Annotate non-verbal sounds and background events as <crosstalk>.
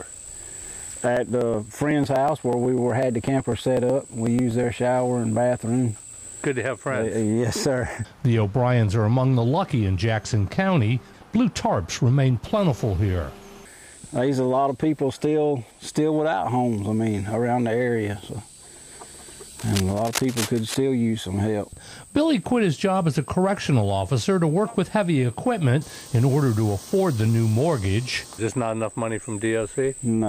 At the friend's house where we were had the camper set up. We used their shower and bathroom. Good to have friends. Uh, uh yes, sir. <laughs> The O'Briens are among the lucky in Jackson County. Blue tarps remain plentiful here there's uh, a lot of people still still without homes, I mean, around the area. So. And a lot of people could still use some help. Billy quit his job as a correctional officer to work with heavy equipment in order to afford the new mortgage. Is this not enough money from DOC? No,